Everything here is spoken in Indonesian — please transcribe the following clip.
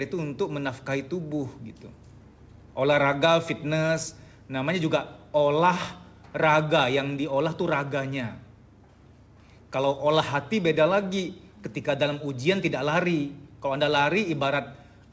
itu untuk menafkahi tubuh gitu. Olahraga, fitness, namanya juga olah raga, yang diolah tuh raganya. Kalau olah hati beda lagi, ketika dalam ujian tidak lari. Kalau Anda lari ibarat